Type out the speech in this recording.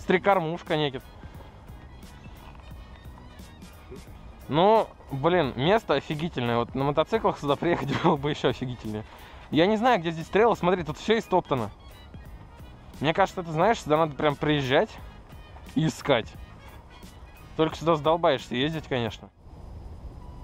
Стрекормушка некит. Ну, блин, место офигительное. Вот на мотоциклах сюда приехать было бы еще офигительнее. Я не знаю, где здесь стрелы. Смотри, тут все истоптано. Мне кажется, ты знаешь, сюда надо прям приезжать и искать. Только сюда сдолбаешься ездить, конечно.